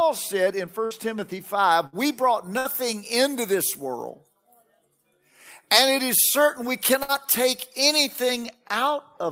said in 1 Timothy 5, we brought nothing into this world. And it is certain we cannot take anything out of